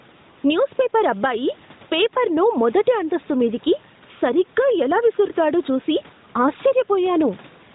News paper అబ్బాయి పేపర్ను మొదటి అంతస్తు మీదికి సరిగ్గా ఎలా విసురుతాడో చూసి ఆశ్చర్యపోయాను.